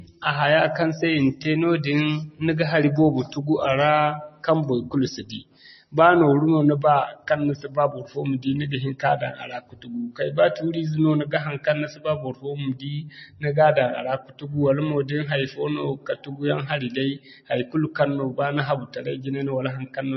a haya kaŋ se i na te din ni ga hari boobo tugu a ra kaŋ baikulu si di. Baa nooru no ni ba kaŋ ni ba barfo ma di ni ga hin ka daŋ a ra ka tugu kay ba tuuri ize no kaŋ ni ga haŋ ni si ba barfo ma di ni ga daŋ a ra ka tugu wala mo da ni hay'fo no ka tuguyaŋ hari day haikulu kaŋ no ba ni habu taray jinay no wala haŋkaŋ no